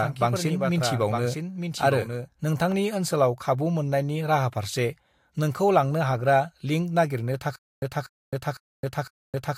मावथांखिफोरनि बाथ्रा बांसिन मिन्थिबावनो, आरो नोंथांनि औनसोलाव खाबु मोन्नायनि राहाफारसे नोंखौ लांनो हाग्रा लिंक नागिरनो थाखाय,